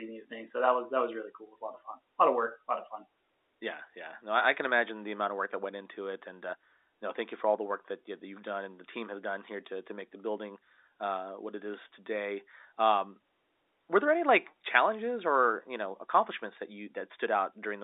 new thing. So that was that was really cool. It was a lot of fun, a lot of work, a lot of fun. Yeah, yeah. No, I can imagine the amount of work that went into it, and uh, you know, thank you for all the work that, you, that you've done and the team has done here to to make the building uh, what it is today. Um, were there any like challenges or you know accomplishments that you that stood out during the